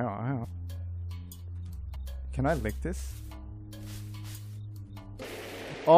on, hang on, Can I lick this? Oh